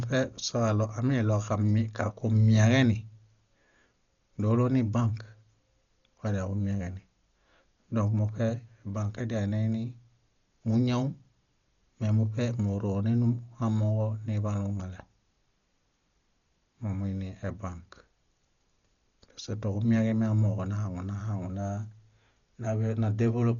soġaɭo amiɭoġa- ku- kumiaġeni dólo nibãk, kuediaġumiaġeni. Dõk muṗe bãk edialeneini múñaum memuṗe muronenum amooġo nibaluŋale, momuiniebãk. Pask toġumiaġemi amooġo nahaŋu nahaŋuna náḃe- nádevolope